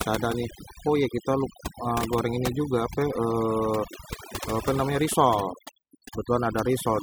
seadanye, oh ya kita lup goreng ini juga apa ape namenye risol kebetulan ada risol